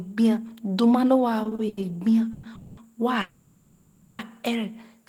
gbia dum a lo waa wɛɛ gbi wa ɛrɛ